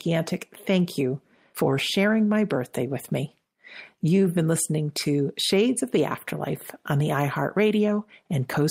gigantic thank you for sharing my birthday with me. You've been listening to Shades of the Afterlife on the iHeartRadio and Coast